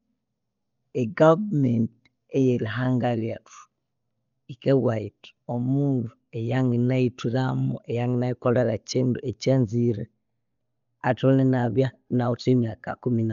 e government eyerihanga rethu yikabuwayithi omundu eyanganayithwiramu eyanganayikolhera kyindu ekyazire atholhere enabya inawithe emyaka ikumi na